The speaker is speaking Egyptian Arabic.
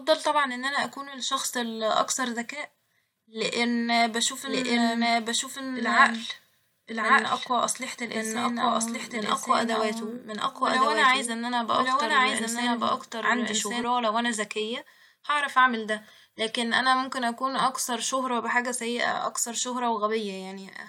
طبعا ان انا أكون الشخص الأكثر ذكاء لإن بشوف إن العقل من أقوى أسلحة الإنسان أو من أقوى أدواته ولو أنا عايزه إن انا ابقى أكتر انسان عندي شهرة لو أنا ذكية هعرف اعمل ده ، لكن أنا ممكن أكون أكثر شهرة بحاجة سيئة أكثر شهرة وغبية يعني